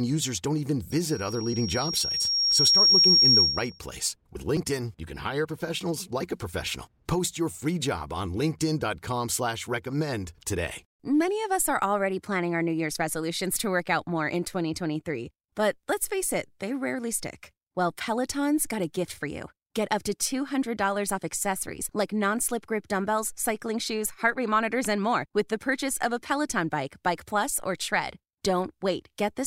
users don't even visit other leading job sites. So start looking in the right place. With LinkedIn, you can hire professionals like a professional. Post your free job on linkedin.com slash recommend today. Many of us are already planning our New Year's resolutions to work out more in 2023. But let's face it, they rarely stick. Well, Peloton's got a gift for you. Get up to $200 off accessories like non slip grip dumbbells, cycling shoes, heart rate monitors, and more with the purchase of a Peloton bike, Bike Plus, or Tread. Don't wait. Get this